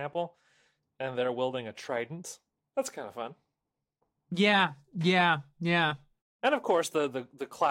pineapple, and they're wielding a trident. That's kind of fun. Yeah, yeah, yeah. And of course the, the the